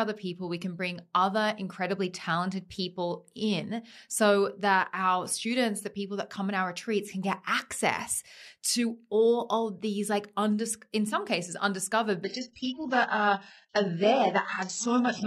other people, we can bring other incredibly talented people in so that our students, the people that come in our retreats can get access to all of these like undis- in some cases undiscovered, but just people that are, are there that have so much